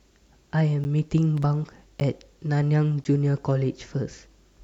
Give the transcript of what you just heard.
I Am meeting Bunk At Nanyang Junior College First